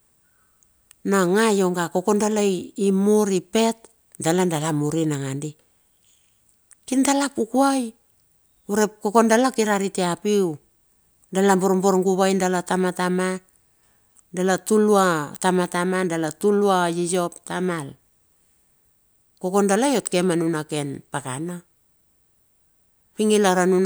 na nga ionga koke dala i mur i pet dala mur nangadi kir dala pukuai urep, koke dala kira riti a piu, dala borbor guavai dala tamatama dala tullia tamatama, dala yiop tamal. Koke dala iot ke ma nuna ken pakana, ping ilar anunu